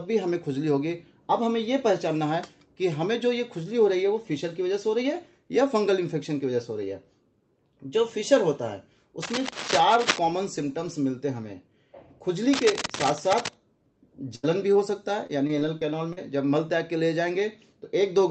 भी हमें खुजली होगी अब हमें यह पहचानना है कि हमें जो ये खुजली हो रही है वो फिशर की वजह से हो रही है या फंगल इन्फेक्शन की वजह से हो रही है जो फिशर होता है उसमें चार कॉमन सिम्टम्स मिलते हैं हमें खुजली के साथ साथ जलन भी हो सकता है यानी एनल कैनॉल में जब मल त्याग के ले जाएंगे तो एक दो